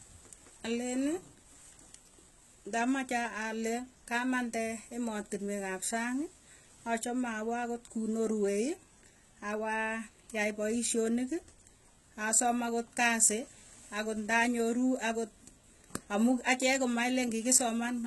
Alen ndamache ale kamande emotinwek ap sang'ii, achamee awoo akot kuu norway awayai paisyonikikii, asom akot kasii akot nda nyoruu amuu achee komailen kikisoman